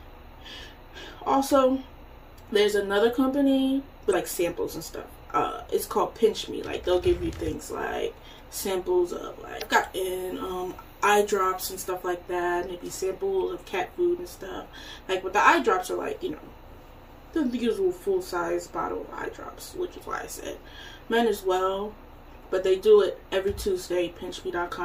Also, there's another company, but like samples and stuff. Uh, it's called Pinch Me. Like they'll give you things like samples of like I've gotten um eye drops and stuff like that, maybe samples of cat food and stuff. Like, but the eye drops are like, you know, the usual full size bottle of eye drops, which is why I said men as well. But they do it every Tuesday, pinchme.com,